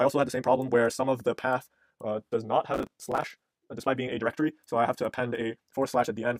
I also had the same problem where some of the path uh, does not have a slash, uh, despite being a directory. So I have to append a forward slash at the end